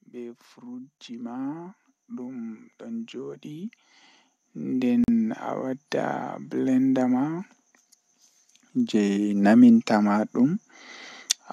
kono neɗɗo waɗataa waɗde heɓde sooyɗi e waɗal ɓuri. Nde a waawi heɓde sooyɗi, ɗuum njogitaa goongɗi e jam e laaɓugol. Kono nde a heɓi njogordu